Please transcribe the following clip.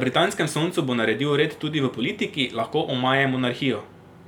britanskem Soncu bo naredil red tudi v politiki, lahko omaje monarhijo.